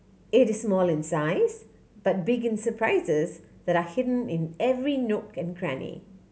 it is small in size but big in surprises that are in every nook and cranny